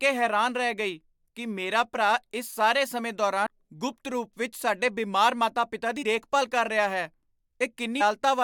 ਕੇ ਹੈਰਾਨ ਰਹਿ ਗਈ ਕੀ ਮੇਰਾ ਭਰਾ ਇਸ ਸਾਰੇ ਸਮੇਂ ਦੌਰਾਨ ਗੁਪਤ ਰੂਪ ਵਿੱਚ ਸਾਡੇ ਬਿਮਾਰ ਮਾਤਾ ਪਿਤਾ ਦੀ ਦੇਖਭਾਲ ਕਰ ਰਿਹਾ ਹੈ ਇਹ ਕਿੰਨੀ ਦਿਆਲਤਾ